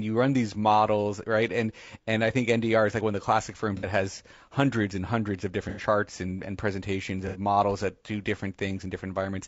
you run these models right and and I think NDR is like one of the classic firms that has hundreds and hundreds of different charts and, and presentations models that do different things in different environments.